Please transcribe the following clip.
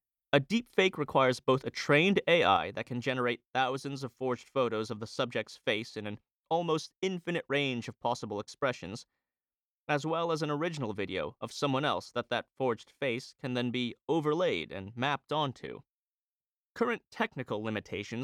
a deepfake requires both a trained AI that can generate thousands of forged photos of the subject's face in an almost infinite range of possible expressions, as well as an original video of someone else that that forged face can then be overlaid and mapped onto. Current technical limitations